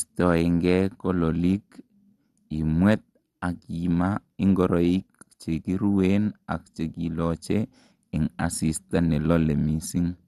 asistoengei kololik:imwet ak imaa ingoroik chekiruwen ak chekiloche en asista nelole missing